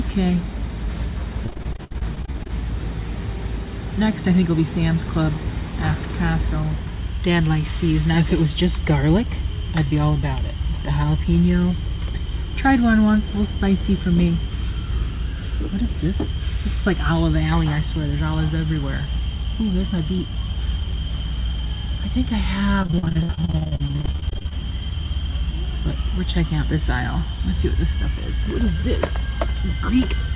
Okay. Next, I think it'll be Sam's Club after Costco. Dad likes these. Now, if it was just garlic, I'd be all about it. The jalapeno. Tried one once, a little spicy for me. What is this? This is like Olive Alley, I swear. There's olives everywhere. Ooh, there's my beets. I think I have one at home. But we're checking out this aisle. Let's see what this stuff is. What is this? Greek